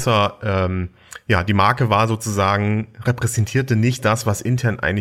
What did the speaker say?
großer, ähm, ja, die Marke war sozusagen, repräsentierte nicht das, was intern eigentlich